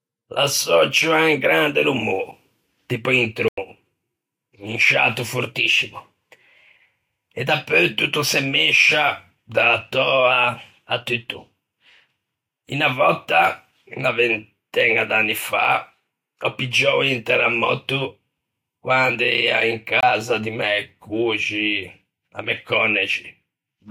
L'assòcio à un grande rumô, tipo un tron, un sciato fortiscimo, e dapeu tutto che se mescia, da-a töa, à tutto. Unna vòtta, unna vinteña de anni fa, ò piggiou un tæremòtto quande ea in casa di mæ coxi à Mecònexi.